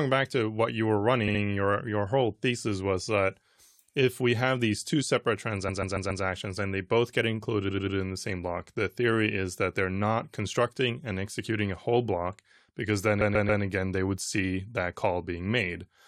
back to what you were running, your your whole thesis was that if we have these two separate transactions and they both get included in the same block, the theory is that they're not constructing and executing a whole block because then again they would see that call being made.